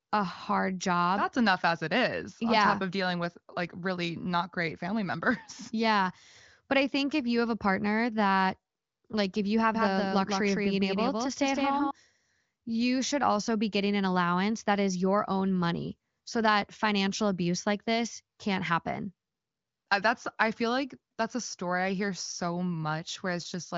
a hard job. That's enough as it is, on yeah. top of dealing with like really not great family members. Yeah. But I think if you have a partner that, like, if you have the luxury of being able to stay at home, you should also be getting an allowance that is your own money so that financial abuse like this can't happen that's I feel like that's a story I hear so much where it's just